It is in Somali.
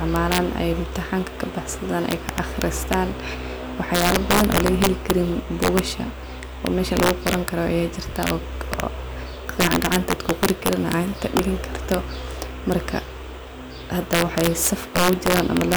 isticmalan , waxyaba badhan lagaheli karin bugashaa ayaa lagahelaa bahalka faido badhan ayuu leyahay bahalkan, hdad gacanta kuqorin